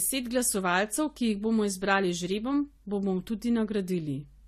Deset glasovalcev, ki jih bomo izbrali z žrebom, bomo tudi nagradili.